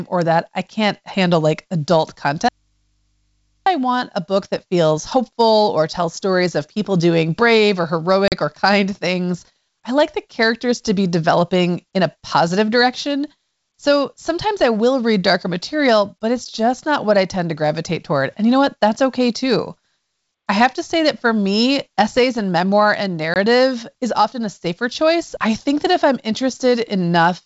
or that I can't handle like adult content, I want a book that feels hopeful or tells stories of people doing brave or heroic or kind things. I like the characters to be developing in a positive direction. So sometimes I will read darker material, but it's just not what I tend to gravitate toward. And you know what? That's okay too. I have to say that for me, essays and memoir and narrative is often a safer choice. I think that if I'm interested enough